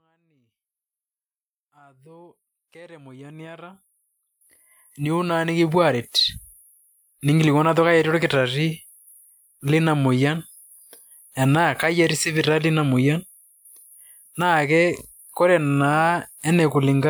oltung'ani ajo keeta emoyian niyata, niyieu naa nikipuo aret, ninkilikuanu ajo kaji etii olkitari lina moyian enaa kaji eti sipitali ina moyian naa ore naa